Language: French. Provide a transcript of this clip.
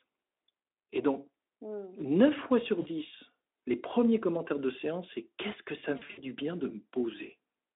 Et donc, hmm. neuf 9 fois sur 10, les premiers commentaires de séance, c'est qu'est-ce que ça me fait du bien de me poser